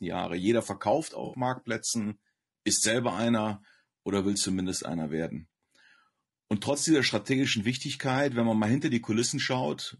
Jahre. Jeder verkauft auf Marktplätzen, ist selber einer oder will zumindest einer werden. Und trotz dieser strategischen Wichtigkeit, wenn man mal hinter die Kulissen schaut,